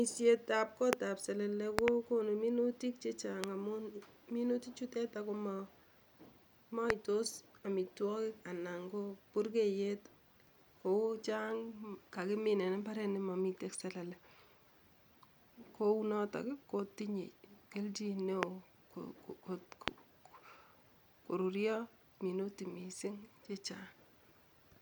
timisietab kootab selele kokonu minutik che chang amu minutichu teta ko mo maitos amitwogik anan ko burkeiet kou chang kakiminen mbaret ne mamiten selele kounotok kotinyei kelchin neoo korurio minutik mising che chang.